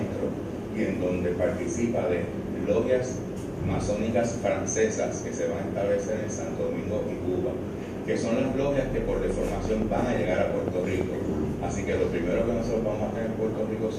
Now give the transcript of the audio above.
y en donde participa de logias masónicas francesas que se van a establecer en Santo Domingo y Cuba, que son las logias que por deformación van a llegar a Puerto Rico. Así que lo primero que nosotros vamos a tener en Puerto Rico